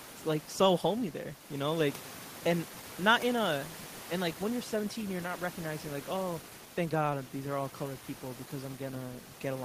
like so homey there. You know, like and not in a and like when you're 17 you're not recognizing like oh thank god these are all colored people because i'm gonna get along